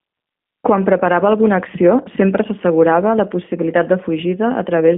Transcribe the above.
Quan preparava alguna acció sempre s'assegurava la possibilitat de fugida a través